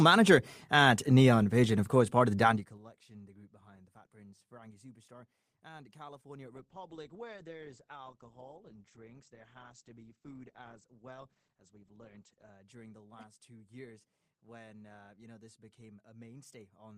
manager at Neon Pigeon, of course, part of the Dandy Collection, the group behind the Fat Prince, Firangi Superstar, and California Republic. Where there's alcohol and drinks, there has to be food as well, as we've learned uh, during the last two years when uh, you know this became a mainstay on